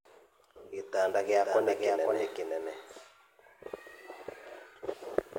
Gĩtanda gĩakwa nĩ kĩnene.